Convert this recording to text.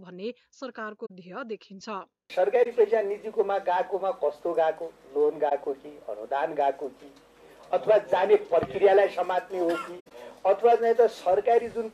भन्ने सरकारको ध्येय देखिन्छ सरकारी पैसा निजीकोमा गएकोमा कस्तो गएको लोन गएको कि अनुदान गएको कि अथवा जाने प्रक्रियालाई समात्ने हो कि अथवा चाहिँ त सरकारी जुन